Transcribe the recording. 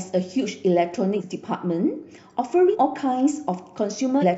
a huge Electronics Department offering all kinds of consumer